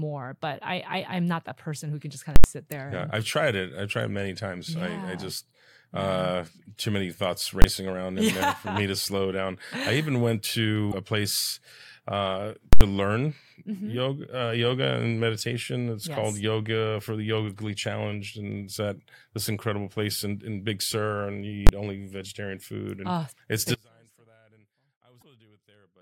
more. But I, I am not that person who can just kind sit there. Yeah, and, I've tried it. I've tried it many times. Yeah. I, I just uh, too many thoughts racing around in yeah. there for me to slow down. I even went to a place uh, to learn mm-hmm. yoga, uh, yoga and meditation. It's yes. called Yoga for the Yoga Glee Challenge, and it's at this incredible place in, in Big Sur, and you eat only vegetarian food, and oh, it's Big but